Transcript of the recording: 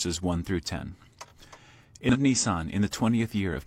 verses 1 through 10. In Nisan, in the twentieth year of